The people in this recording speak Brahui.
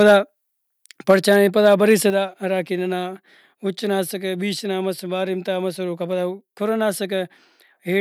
پڑچان پدا بریسہ دا ہراکہ ننا اُچ ئنا اسکہ بیش ئنا مس باریم تا مسر اوکا پدا کُھر ئنا اسکہ ہیٹ